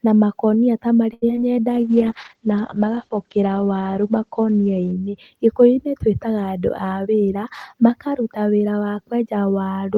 na makũnia ta marĩa nyendagia na magabokera waru makũnia-inĩ, gĩkũyũ-inĩ twĩtaga andũ a wĩra, makaruta wĩra wa kwenja waru,